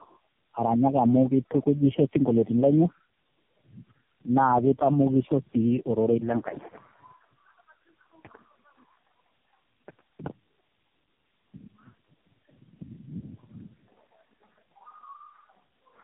aranyak amu keitukujisho isinkolioitin lenye naa keitamokisho sii ororei le nkai.